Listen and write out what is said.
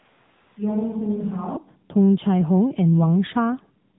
Yong Pung How Tung Chye Hong and Wang Sha